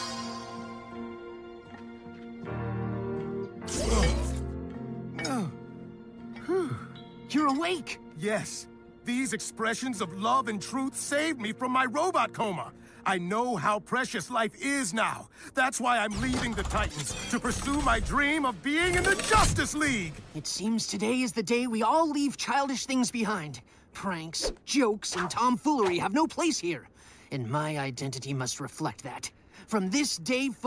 You're awake! Yes, these expressions of love and truth saved me from my robot coma. I know how precious life is now. That's why I'm leaving the Titans to pursue my dream of being in the Justice League. It seems today is the day we all leave childish things behind. Pranks, jokes, and tomfoolery have no place here. And my identity must reflect that. From this day